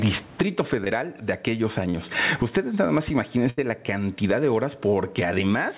Distrito Federal de aquellos años. Ustedes nada más imagínense la cantidad de horas porque además